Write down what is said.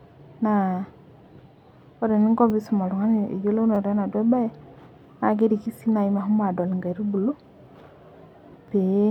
na ore pinkoembae na keliki nai meshomoita adol inkaitubulu pee